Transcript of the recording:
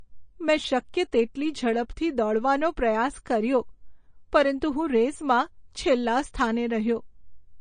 મેં શક્ય તેટલી ઝડપથી દોડવાનો પ્રયાસ કર્યો પરંતુ હું રેસમાં છેલ્લા સ્થાને રહ્યો.